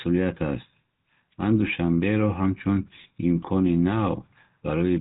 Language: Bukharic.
аст. Ман душанберо ҳамчун имкони нав барои